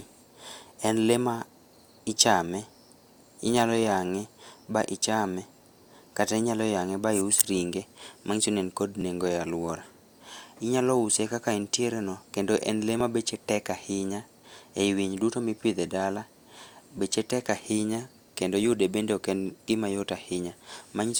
en lee ma ichame, inyaloyang'e ba ichame kata inyaloyang'e ba ius ringe manyiso ni en kod nengo e aluora, inyalouse kaka entiereno kendo en lee ma beche tek ahinya ei winy duto ma ipidho ei dala, beche tek ahinya kendo yude bende ok en gimayot ahinya manyiso